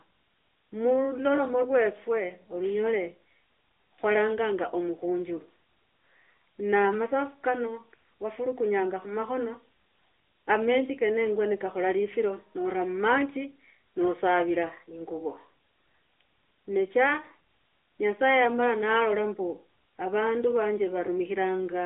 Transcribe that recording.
mulolome lwetwe olunyole. Khwalanganga omukhunju na masafu kano wafulukunyanga khu makhono, amechi kene ngwe nikakhola lifira nora mumachi nosavira inguvo necha nyasaye yamala nalola mbu auandu vanjo varumikhiranga